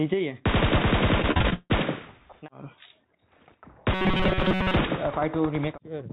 नीचे ही है फाइट टू रीमेक